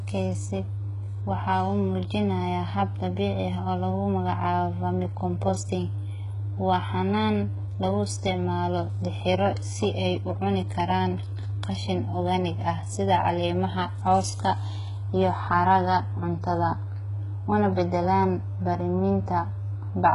arkeysit waxa lamujinayah haab dabicii ah oo lagu magac cabo manure composting, waa xanan lagu istacmalo tixiro sii ay ucuni karan qashin organic ah, sidaa calemahaa, coska iyo xaragaa cuntada una badelan